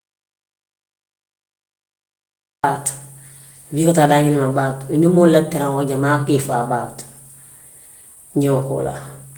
i bee ka taa daañiniŋo la baa le to. I niŋmoolu la tereŋo baa to suuto jamaa ka i faa baa le to, ñeokoolaa.